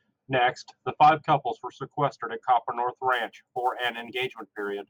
Next, the five couples were sequestered at Copper North Ranch for an engagement period.